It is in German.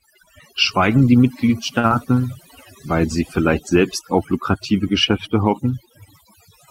Schweigen die Mitgliedstaaten, weil sie vielleicht selbst auf lukrative Geschäfte hoffen?